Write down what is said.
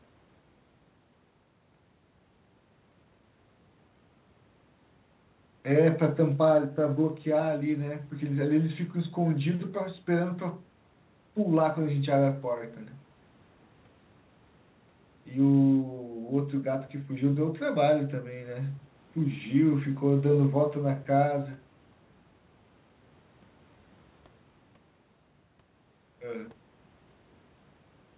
É para tampar, para bloquear ali, né? Porque eles, ali eles ficam escondidos, pra, esperando para pular quando a gente abre a porta, né? E o outro gato que fugiu deu trabalho também, né? Fugiu, ficou dando volta na casa. Ah,